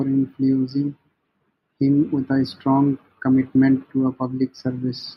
infusing him with a strong commitment to public service.